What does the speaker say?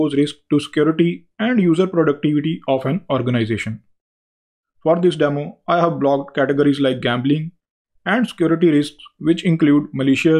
pose risk to security and user productivity of an organization. For this demo, I have blocked categories like gambling and security risks which include malicious,